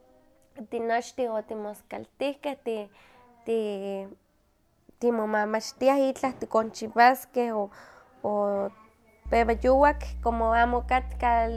tinochtin otimoskaltihkeh, ti- timomamachtiah itlah tikonchiwaskeh, o- o pewa yuwak como amo okatka